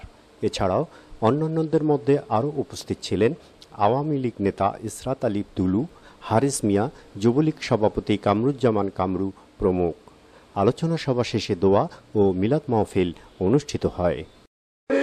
এছাড়াও অন্যান্যদের মধ্যে আরও উপস্থিত ছিলেন আওয়ামী লীগ নেতা ইসরাত আলী তুলু হারিস মিয়া যুবলীগ সভাপতি কামরুজ্জামান কামরু প্রমুখ আলোচনা সভা শেষে দোয়া ও মিলাদ মাহফিল অনুষ্ঠিত হয়